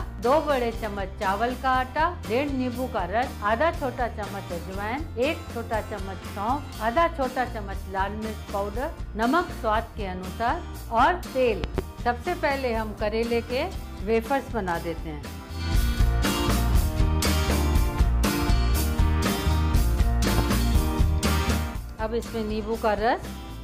दो बड़े चम्मच चावल का आटा डेढ़ नींबू का रस आधा छोटा चम्मच अजवाइन एक छोटा चम्मच सौंफ आधा छोटा चम्मच लाल मिर्च पाउडर नमक स्वाद के अनुसार और तेल सबसे पहले हम करेले के वेफर्स बना देते हैं अब इसमें नींबू का रस